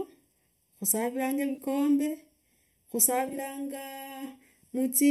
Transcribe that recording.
khusaviranga vikombe, khusaviranga